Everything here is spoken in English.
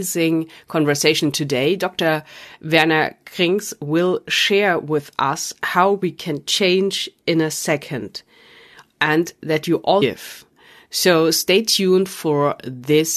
conversation today. Dr. Werner Krings will share with us how we can change in a second and that you also give. So stay tuned for this